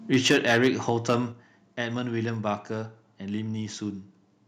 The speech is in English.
Richard Eric Holttum Edmund William Barker and Lim Nee Soon